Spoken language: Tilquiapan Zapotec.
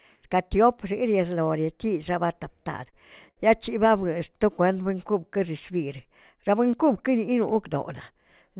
katiopꞌ xixislori tir tabataptar jachi ba blexs sto kwent koꞌkən recibirə, rabuenkokꞌ kini okdo'naꞌlaꞌ